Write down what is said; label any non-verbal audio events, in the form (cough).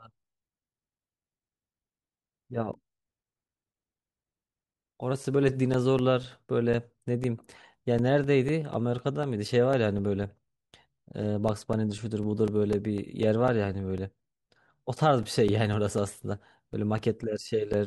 ya orası böyle dinozorlar böyle ne diyeyim. Ya neredeydi? Amerika'da mıydı? Şey var ya hani böyle e, Bugs Bunny'dir şudur budur böyle bir yer var ya hani böyle. O tarz bir şey (laughs) yani orası aslında. Böyle maketler, şeyler,